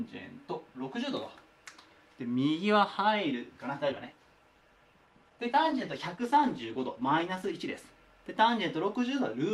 ジェント60度と。で、右は入るかな大丈夫ね。で、タンジェント135度マイナス1です。で、タンジェント60度はル